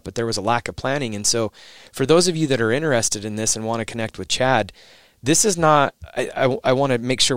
but there was a lack of planning. And so, for those of you that are interested in this and want to connect with Chad, this is not, I, I, I want to make sure